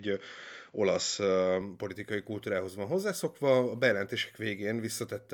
egy olasz politikai kultúrához van hozzászokva, a bejelentések végén visszatette